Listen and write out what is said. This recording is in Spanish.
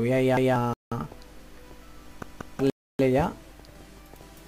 voy a ir a... A matarle ya